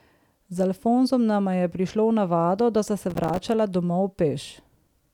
Z Alfonsom nama je prišlo v navado, da sva se vračala domov peš.